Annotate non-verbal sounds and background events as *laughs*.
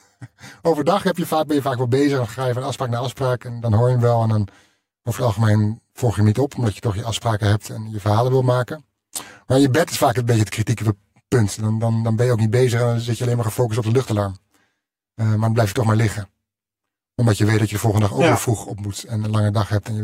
*laughs* overdag heb je vaak, ben je vaak wel bezig. En dan ga je van afspraak naar afspraak. En dan hoor je hem wel. En dan over het algemeen volg je hem niet op. Omdat je toch je afspraken hebt en je verhalen wil maken. Maar je bed is vaak een beetje het kritieke punt. Dan, dan, dan ben je ook niet bezig. En dan zit je alleen maar gefocust op de luchtalarm. Eh, maar dan blijf je toch maar liggen. Omdat je weet dat je de volgende dag ook weer vroeg op moet. En een lange dag hebt. En je